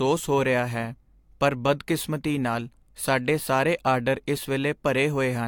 ਅਫ਼ਸੋਸ ਹੋ ਰਿਹਾ ਹੈ, ਪਰ ਬਦਕਿਸਮਤੀ ਨਾਲ, ਸਾਡੇ ਸਾਰੇ ਆਰਡਰ ਇਸ ਵੇਲੇ ਭਰੇ ਹੋਏ ਹਨ।